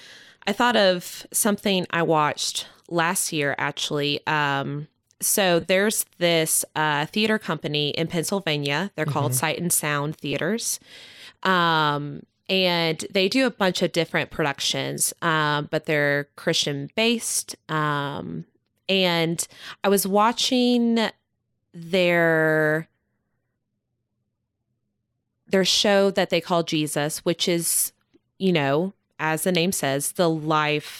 I thought of something I watched last year, actually. Um, so there's this uh, theater company in Pennsylvania. They're mm-hmm. called Sight and Sound Theaters. Um, and they do a bunch of different productions, um, but they're Christian based. Um, and I was watching their their show that they call Jesus, which is, you know, as the name says, the life,